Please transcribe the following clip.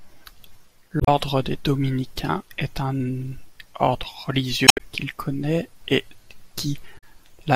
L’ordre des Dominicains est un Ordre religieux qu’il connaît et qui